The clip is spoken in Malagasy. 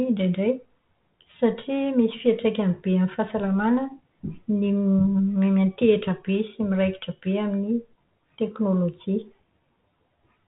indraindray, satria misy fiantraikany be amin'ny fahasalamàna ny miantehitra be sy miraikitra be amin'ny teknolojia.